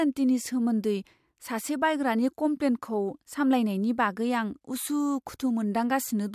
वारेन्टीनि सोमोन्दै सासे बायग्रानि कमप्लेनखौ सामलायनायनि बागै आं उसु खुथु मोनदांगासिनो